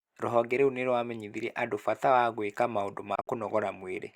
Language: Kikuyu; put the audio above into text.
Ruhonge rũu nirwamenyirhirie andũ bata wa gwĩka maũndũ ma kũnogora mwĩrĩ